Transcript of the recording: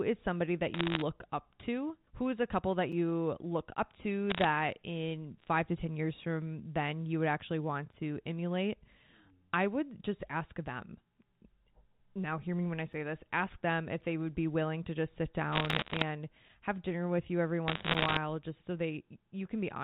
is somebody that you look up to? Who is a couple that you look up to that in 5 to 10 years from then you would actually want to emulate? I would just ask them. Now, hear me when I say this ask them if they would be willing to just sit down and have dinner with you every once in a while, just so they you can be